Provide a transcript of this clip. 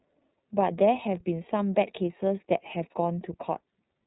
but there have been some bad cases that have gone to court